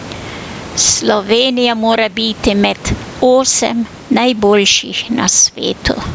Slovenija mora biti med osem najboljših na svetu.